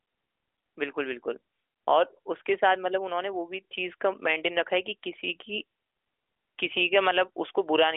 बिल्कुल बिल्कुल और उसके साथ मतलब उन्होंने वो भी चीज का मेंटेन रखा है कि किसी की किसी के मतलब उसको बुरा नहीं